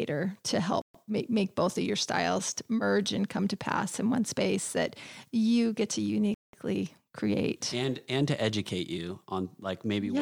mediator to help make, make both of your styles merge and come to pass in one space that you get to uniquely create and and to educate you on like maybe yeah.